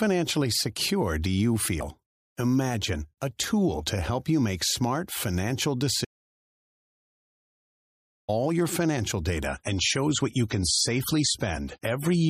financially secure do you feel? Imagine a tool to help you make smart financial decisions. all your financial data and shows what you can safely spend every